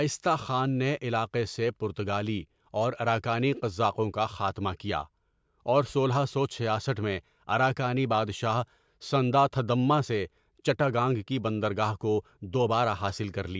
شائستہ خان نے علاقے سے پرتگالی اور اراکانی قزاقوں کا خاتمہ کیا، اور سولہ سو چھیاسٹھ میں اراکانی بادشاہ سَندا تھدھمّا سے چٹاگانگ کی بندرگاہ کو دوبارہ حاصل کر